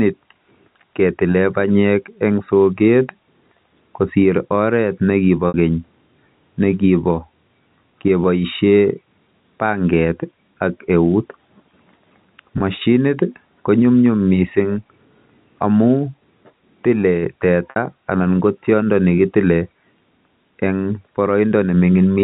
ketile panyek eng' soket kosir oret ne kipa keny ne kipa kepaishe pangeti, ak eut. Mashinit i, konyumnyum missing' amun tile teta anan ko tiondo ne kitile eng' paraimdo ne mining'